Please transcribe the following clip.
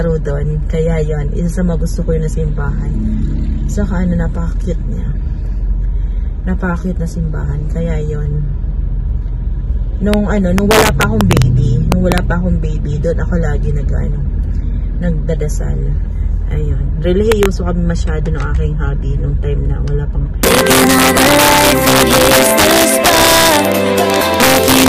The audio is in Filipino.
doon. Kaya yon isa sa mga gusto ko yung simbahan. Saka ano, napaka-cute niya. Napaka-cute na simbahan. Kaya yon nung ano, nung wala pa akong baby, nung wala pa akong baby, doon ako lagi nag ano, nagdadasal. Ayun. Relihiyoso kami masyado ng aking hobby nung time na wala pang... Taking all the life, it hits the spot Walking